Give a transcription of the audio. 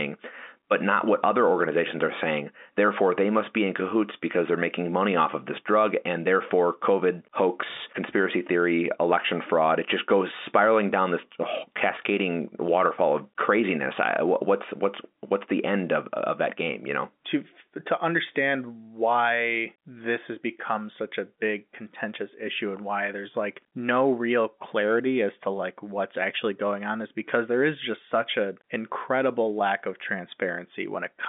but not what other organizations are saying. Therefore, they must be in cahoots because they're making money off of this drug, and therefore, COVID hoax, conspiracy theory, election fraud. It just goes spiraling down this cascading waterfall of craziness. I, what's what's what's the end of of that game? You know, to to understand why this has become such a big contentious issue and why there's like no real clarity as to like what's actually going on is because there is just such an incredible lack of transparency transparency when it